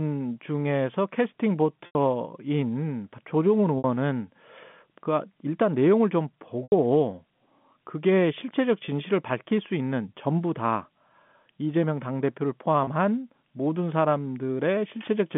중에서 캐스팅 보트인 조종훈 의원은 그 일단 내용을 좀 보고 그게 실체적 진실을 밝힐 수 있는 전부 다 이재명 당대표를 포함한 모든 사람들의 실체적